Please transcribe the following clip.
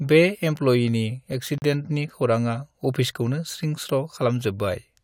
बे एमप्ल'यिनि एक्सिडेन्टनि खौराङा अफिसखौनो स्रिं-स्र' खालामजोब्बाय।